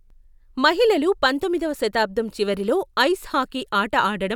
మహిళలు పంతొమ్మిదవ శతాబ్దం చివరిలో ఐస్ హాకీ ఆట ఆడటం